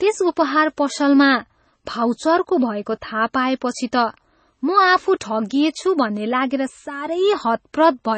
त्यस उपहार पसलमा भाउ चर्को भएको थाहा पाएपछि त म आफू ठगिएछु भन्ने लागेर सारै हतप्रभ